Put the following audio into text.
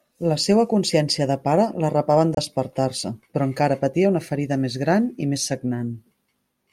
La seua consciència de pare l'arrapava en despertar-se, però encara patia una ferida més gran i més sagnant.